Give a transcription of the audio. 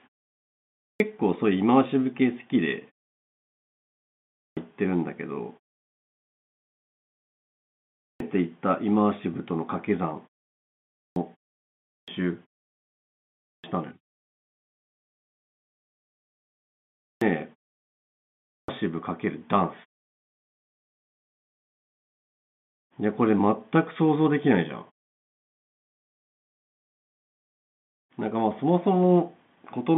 結構そういうイマーシブ系好きで行ってるんだけどて行ったイマーシブとの掛け算の先週したのよそねシブ×ダンスいやこれ全く想像できないじゃんなんかまあそもそも事